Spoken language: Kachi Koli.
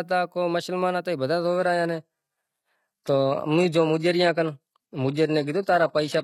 واڈھے کوئی سائونڈ وغیرا ماتھے رمے سی کوئی گاڈی کاڈھے سے تو امیں مطلب مانڑاں